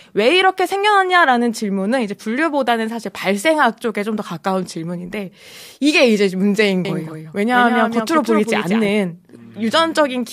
왜 이렇게 생겨났냐라는 질문은 이제 분류보다는 사실 발생학 쪽에 좀 더 가까운 질문인데 이게 이제 문제인 거예요. 왜냐하면 겉으로 보이지 않는 음. 유전적인